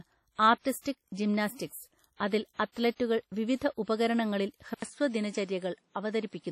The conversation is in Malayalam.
ആർട്ടിസ്റ്റിക് ജിംനാസ്റ്റിക്സ്, അതിൽ അത്ലറ്റുകൾ വിവിധ ഉപകരണങ്ങളിൽ ഹ്രസ്വ ദിനചര്യകൾ അവതരിപ്പിക്കുന്നു.